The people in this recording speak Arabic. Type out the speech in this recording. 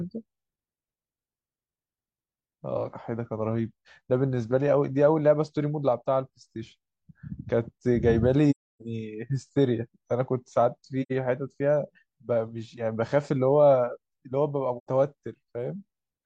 انت اه ده كان رهيب ده بالنسبه لي أول... دي اول لعبه ستوري مود لعبتها على البلاي ستيشن كانت جايبه لي يعني هستيريا انا كنت ساعات في حتت فيها ب- مش يعني بخاف اللي هو اللي هو ببقى متوتر فاهم